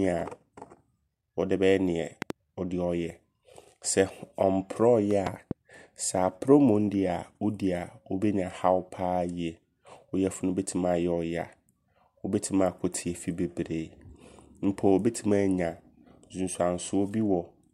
wode bɛyɛ neɛ wode ɔɔyɛ sɛ ɔmporɔyɛ a. Sɛ aporɔ mmom dea wodi a wobɛnya haw paa yie. Wo yafunu bɛtim ayɛ wo ya. Wobɛtim akɔ tiefi bebree. Mpoma ɔbɛtim anya nsunsuansoɔ bi wɔ